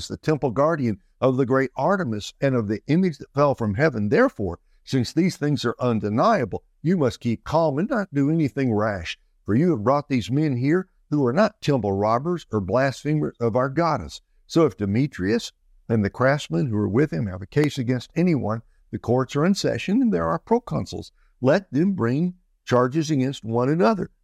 is the temple guardian of the great Artemis and of the image that fell from heaven? Therefore, since these things are undeniable, you must keep calm and not do anything rash, for you have brought these men here who are not temple robbers or blasphemers of our goddess. So if Demetrius and the craftsmen who are with him have a case against anyone, the courts are in session and there are proconsuls. Let them bring charges against one another.